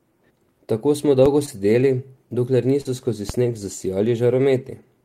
Tako smo dolgo sedeli, dokler niso skozi sneg zasijali žarometi.